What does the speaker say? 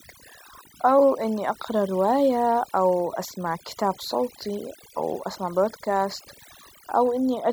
أو إني أقرأ رواية, أو أسمع كتاب صوتي, أو أسمع بودكاست, أو إني